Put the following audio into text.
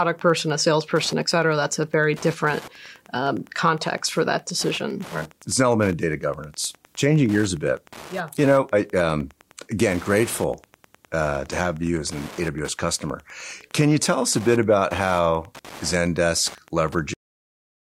product person, a salesperson, et cetera, that's a very different um, context for that decision. Right. It's an element of data governance. Changing gears a bit. Yeah. You know, I, um, again, grateful uh, to have you as an AWS customer. Can you tell us a bit about how Zendesk leverages